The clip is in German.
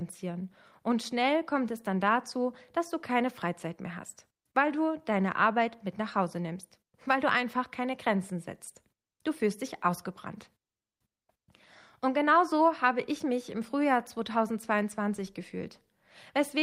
distanzieren. Und schnell kommt es dann dazu, dass du keine Freizeit mehr hast, weil du deine Arbeit mit nach Hause nimmst, weil du einfach keine Grenzen setzt. Du fühlst dich ausgebrannt. Und genau so habe ich mich im Frühjahr 2022 gefühlt, weswegen